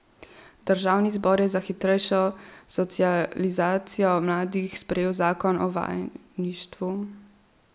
Državni zbor je za hitrejšo socializacijo mladih sprejel zakon o vajeništvu.